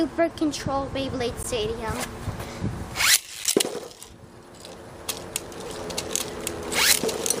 Super Control Beyblade Stadium.